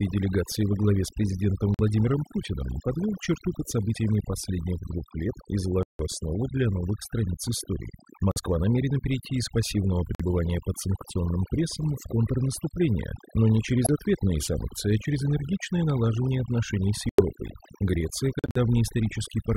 делегации во главе с президентом Владимиром Путиным подвел черту под событиями последних двух лет и заложил основу для новых страниц истории. Москва намерена перейти из пассивного пребывания под санкционным прессом в контрнаступление, но не через ответные санкции, а через энергичное налаживание отношений с Европой. Греция, как давний исторический